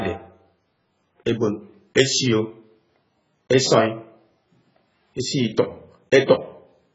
adé ebón